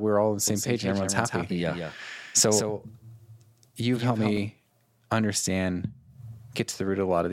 we're all on the same page and everyone's happy yeah so you've helped me understand get to the root of a lot of